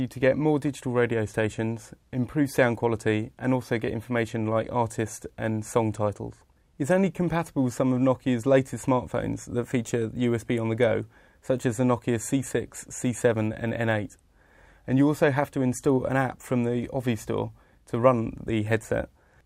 you to get more digital radio stations, improve sound quality and also get information like artist and song titles. It's only compatible with some of Nokia's latest smartphones that feature USB on the go, such as the Nokia C6, C7 and N8. And you also have to install an app from the Ovi store to run the headset.